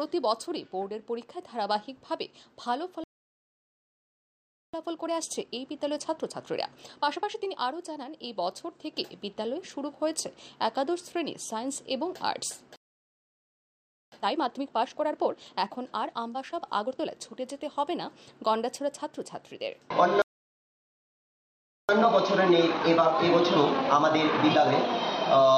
প্রতি বছরই বোর্ডের পরীক্ষায় ধারাবাহিকভাবে ভালো ফলাফল করে আসছে এই বিদ্যালয়ের ছাত্রছাত্রীরা পাশাপাশি তিনি আরও জানান এই বছর থেকে বিদ্যালয়ে শুরু হয়েছে একাদশ শ্রেণী সায়েন্স এবং আর্টস তাই মাধ্যমিক পাশ করার পর এখন আর আমবাসা বা আগরতলা ছুটে যেতে হবে না গন্ডাছড়া ছাত্রছাত্রীদের অন্য অন্যান্য বছরের নেই এবার এবছরও আমাদের বিদ্যালয়ে